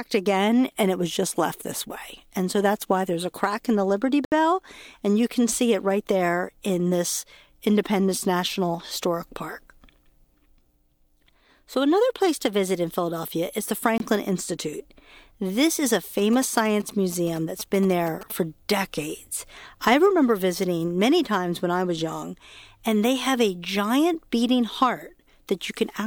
again and it was just left this way. And so that's why there's a crack in the Liberty Bell and you can see it right there in this Independence National Historic Park. So another place to visit in Philadelphia is the Franklin Institute. This is a famous science museum that's been there for decades. I remember visiting many times when I was young, and they have a giant beating heart that you can